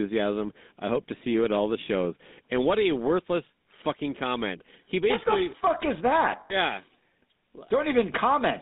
enthusiasm. I hope to see you at all the shows. And what a worthless fucking comment. He basically. What the fuck is that? Yeah. Don't even comment.